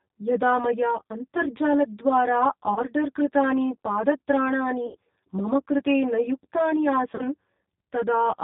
यदा मया अन्तर्जालद्वारा आर्डर् कृतानि पादत्राणानि मम कृते न युक्तानि आसन् तदा